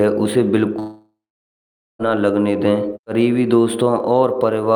है उसे बिलकुल न लगने दे। करीबी दोस्तों और परिवार